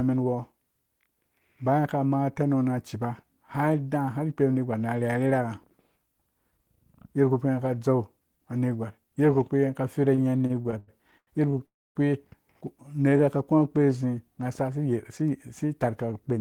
men gwo baya ngha ka maa tenue ngha na ciba har da har ikpe negwar na rherha a rherha ngha yedda kpukpi ngha ka dzeu a negwar yeddakpukpi ngha ka firenyi na negwar yedda kpukpi unera ka ku akpe azi ngha saka si taarka akpe